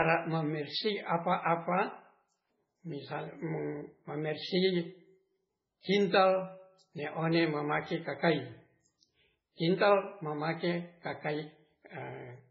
ara mabersi apa-apa misal mebersih kintal memake kakai kintal mamake kakai